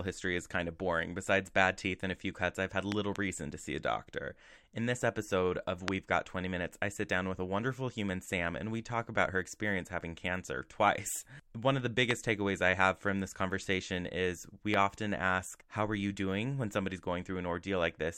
history is kind of boring. Besides bad teeth and a few cuts, I've had little reason to see a doctor. In this episode of We've Got 20 Minutes, I sit down with a wonderful human, Sam, and we talk about her experience having cancer twice. One of the biggest takeaways I have from this conversation is we often ask, How are you doing when somebody's going through an ordeal like this?